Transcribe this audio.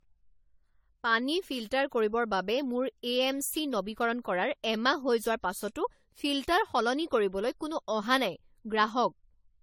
পানী ফিল্টাৰ কৰিবৰ বাবে মোৰ এ এম চি নৱীকৰণ কৰাৰ এমাহ হৈ যোৱাৰ পাছতো ফিল্টাৰ সলনি কৰিবলৈ কোনো অহা নাই গ্ৰাহক